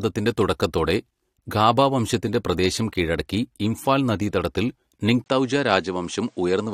തുടക്കത്തോടെ, ഖാബ വംശത്തിന്റെ പ്രദേശം കീഴടക്കി ഇംഫാൽ നദീതടത്തിൽ നിംഗ്തൗജ രാജവംശം ഉയർന്നുവരാൻ